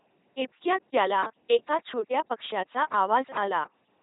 इतक्यात त्याला एका छॊट्या पक्ष्याचा आवाज आला.